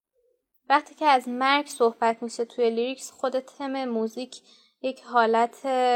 وقتی که از مرگ صحبت میشه توی لیریکس خود تم موزیک یک حالت